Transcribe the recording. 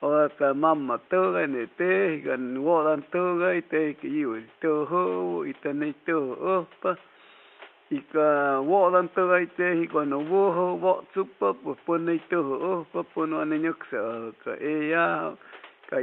ura ca mama tugay ney teji wudan tugay teji iwu uy tujuwu itu ney teji wudan tugay teji que iwu uy tujuwu itu ney tujuujpa y ca wudun tugay teji cuando wuju wutsucpa pues ney is tujuujpu pun ney wan nicsaju ca ellaju ca